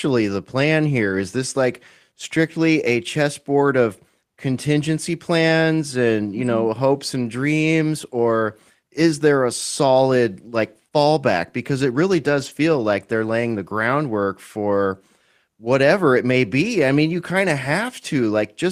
the plan here? Is this like strictly a chessboard of contingency plans and you know mm-hmm. hopes and dreams, or is there a solid like fallback? Because it really does feel like they're laying the groundwork for whatever it may be. I mean, you kind of have to like just